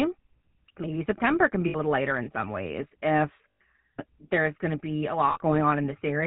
maybe September can be little lighter in some ways. If uh, there's going to be a lot going on in this